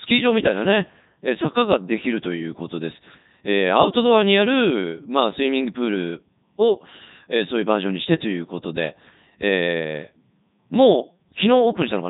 スキー場みたいなね、えー、坂ができるということです。えー、アウトドアにあるまあスイミングプールを、えー、そういうバージョンにしてということで、えー、もう昨日オープンしたのか